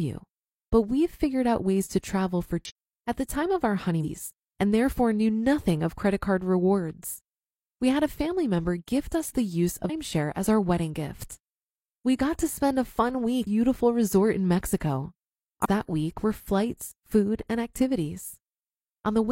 but we've figured out ways to travel for At the time of our honeymoon, newbies and therefore knew nothing of credit card rewards. We had a family member gift us the use of timeshare as our wedding gift. We got to spend a fun week beautiful resort in Mexico. that week were flights, food, and activities. On the